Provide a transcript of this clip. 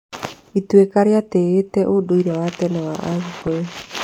Ituĩka rĩatĩĩte ũndũire wa tene wa a Gĩkũyũ.